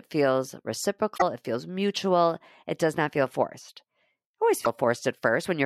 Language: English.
feels reciprocal, it feels mutual, it does not feel forced. It always little forced at first when you're